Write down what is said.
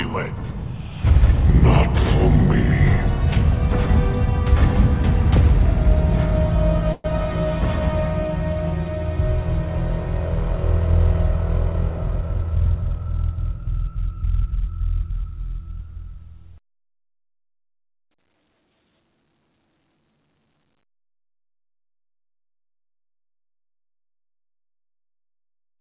way. Not for me.